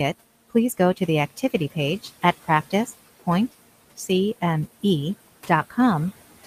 please go to the activity page at practice.cme.com